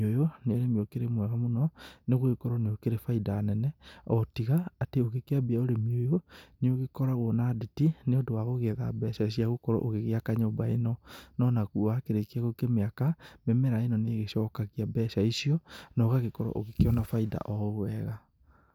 ũyũ nĩ ũrĩmi ũkĩrĩ mwega mũno nĩgũkorwo nĩ ũkĩrĩ bainda nene, ũtiga atĩ ũgĩkĩambia ũrĩmi ũyũ nĩ ũgĩkoragwo na nditi nĩ ũndũ wa gũgĩetha mbeca cia gũkorwo ũgĩgĩaka nyũmba ino. No naguo wakĩrĩkia gũkũmĩaka mĩmera ino nĩgĩcokagia mbeca icio, no ũgagĩkorwo ũgĩkĩona bainda o wega.